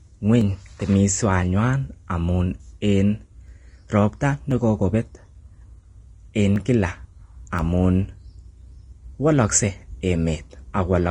temisienywan amun en ropta ne kokobet en kila amun wolokse emet ak